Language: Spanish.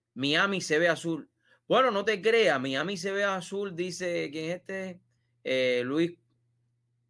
Miami se ve azul. Bueno, no te creas, Miami se ve azul, dice quién es este, eh, Luis.